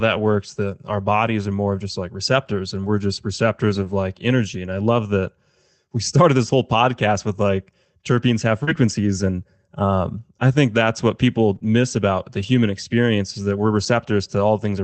that works that our bodies are more of just like receptors and we're just receptors of like energy and i love that we started this whole podcast with like terpenes have frequencies and um, I think that's what people miss about the human experience is that we're receptors to all things